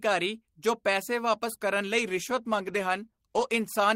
ਅਧਿਕਾਰੀ ਜੋ ਪੈਸੇ ਵਾਪਸ ਕਰਨ ਲਈ ਰਿਸ਼ਵਤ ਮੰਗਦੇ ਹਨ, ਉਹ ਇਨਸਾਨ